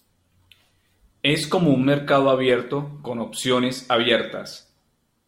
Es como un mercado abierto con opciones abiertas.